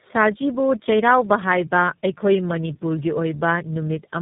ꯁꯖꯤꯕꯨ ꯆꯩꯔꯥꯎꯕ ꯍꯥꯏꯕ ꯑꯩꯈꯣꯏ ꯃꯅꯤꯄꯨꯔꯒꯤ ꯑꯣꯏꯕ ꯅꯨꯃꯤꯠ